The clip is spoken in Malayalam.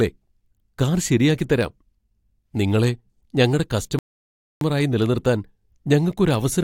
കാർ ശരിയാക്കിത്തരാം. നിങ്ങളെ ഞങ്ങടെ കസ്റ്റമർ ആയി നിലനിർത്താൻ ഞങ്ങക്ക് ഒരവസരം